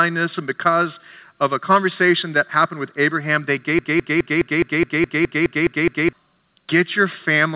blindness, and because of a conversation that happened with Abraham, they gave get your family